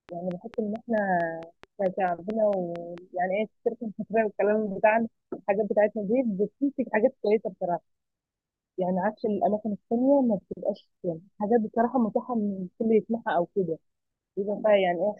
يعني بحس ان احنا كشعبنا ويعني ايه التركي المصرية والكلام بتاعنا الحاجات بتاعتنا دي بتنتج حاجات كويسة بصراحة يعني عكس الاماكن التانية ما بتبقاش يعني حاجات بصراحة متاحة ان الكل يسمعها او كده يبقى بقى يعني ايه